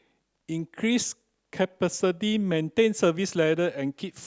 increase capacity maintain service level and keep